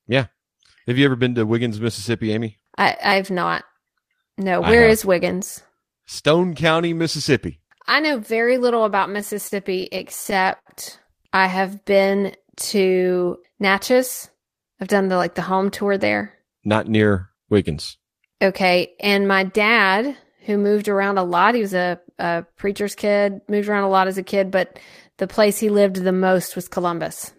Yeah. Have you ever been to Wiggins, Mississippi, Amy? I, I've not. No, where is Wiggins? Stone County, Mississippi. I know very little about Mississippi except I have been to Natchez. I've done the like the home tour there. Not near Wiggins. Okay, and my dad, who moved around a lot, he was a, a preacher's kid, moved around a lot as a kid, but the place he lived the most was Columbus,